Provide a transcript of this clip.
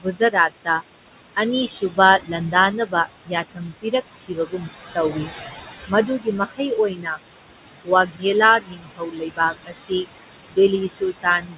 ꯒꯨꯖꯔꯥꯠꯇ ꯑꯅꯤꯁꯨꯕ ꯂꯥꯟꯗꯥꯅꯕ ꯌꯥꯊꯪ ꯄꯤꯔꯛꯈꯤꯕꯒꯨꯝ ꯇꯧꯏ, ꯃꯗꯨꯒꯤ ꯃꯍꯩ ꯑꯣꯏꯅ ꯋꯥꯘꯦꯂꯥ ꯅꯤꯡꯊꯧ ꯂꯩꯕꯥꯛ ꯑꯁꯤ ꯗꯤꯜꯂꯤ ꯁꯨꯜꯇꯥꯟꯒꯤ